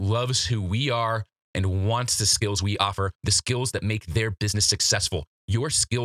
loves who we are and wants the skills we offer, the skills that make their business successful. Your skills